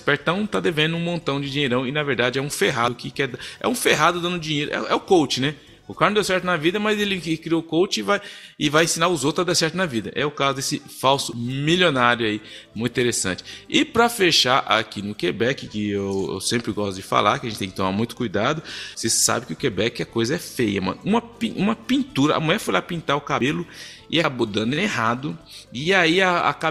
espertão, tá devendo um montão de dinheirão e na verdade é um ferrado que quer é um ferrado dando dinheiro. É, é o coach, né? O cara não deu certo na vida, mas ele criou o coach e vai, e vai ensinar os outros a dar certo na vida. É o caso desse falso milionário aí, muito interessante. E para fechar aqui no Quebec, que eu, eu, sempre gosto de falar, que a gente tem que tomar muito cuidado, você sabe que o Quebec a coisa é feia, mano. Uma, uma pintura, a mulher foi lá pintar o cabelo e acabou dando errado. E aí a, a